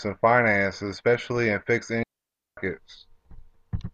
in finance, especially in fixed income markets.